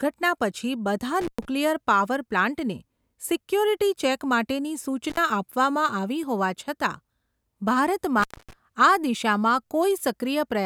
દુર્ઘટના પછી, બધા ન્યુક્લિયર પાવર પ્લાન્ટને, સિક્યોરિટી ચેક માટેની સુચના આપવામાં આવી હોવા છતાં, ભારતમાં આ દિશામાં, કોઈ સક્રિય